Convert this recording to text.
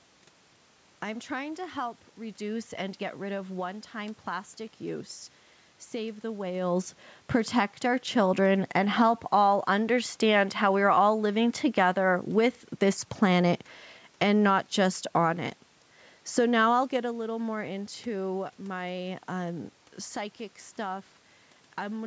I'm trying to help reduce and get rid of one time plastic use save the whales, protect our children, and help all understand how we're all living together with this planet and not just on it. So now I'll get a little more into my um, psychic stuff. I'm going